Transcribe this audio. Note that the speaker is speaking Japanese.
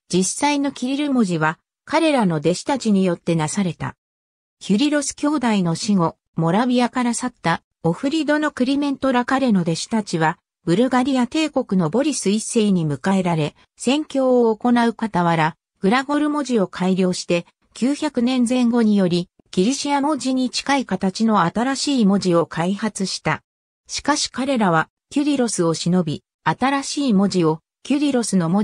実際のキリル文字は彼らの弟子たちによってなされた。キュリロス兄弟の死後、モラビアから去ったオフリドのクリメントラ彼の弟子たちは、ブルガリア帝国のボリス一世に迎えられ、宣教を行う傍ら、グラゴル文字を改良して、900年前後により、ギリシア文字に近い形の新しい文字を開発した。しかし彼らは、キュリロスを忍び、新しい文字を、キュリロスの文